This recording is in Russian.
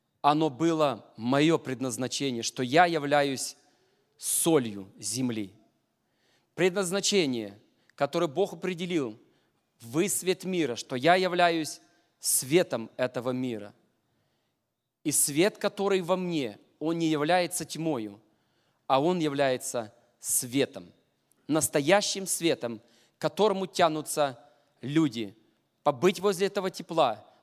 оно было мое предназначение, что я являюсь солью земли. Предназначение, которое Бог определил, вы свет мира, что я являюсь светом этого мира. И свет, который во мне, он не является тьмою, а он является светом, настоящим светом, к которому тянутся люди. Побыть возле этого тепла,